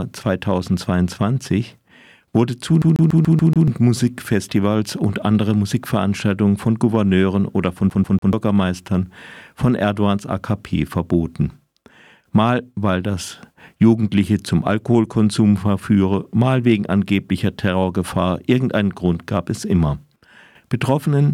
2022 wurde zunehmend Musikfestivals und andere Musikveranstaltungen von Gouverneuren oder von Bürgermeistern von Erdogans AKP verboten. Mal, weil das Jugendliche zum Alkoholkonsum verführe, mal wegen angeblicher Terrorgefahr, irgendeinen Grund gab es immer. Betroffenen